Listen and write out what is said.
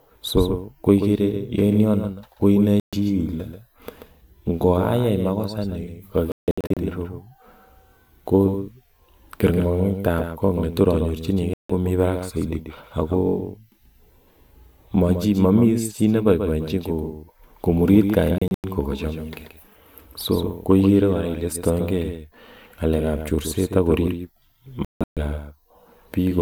Sokoikere en yono koinoe chi ile ngokayai makosa ini ko kakiyet en ereu ko korkongetab kong netor anyorchinige komi barak saiti ago mamischi ne boiboenjin komurit kainenyin kokachamenge. Sokoigere kora kole istoenge ngakekab chorset ak koistoenge malikab biik